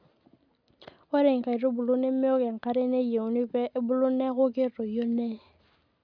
ore inkaitubul nemeok enkare nayieuni pee ebulu neeku ketoyu nee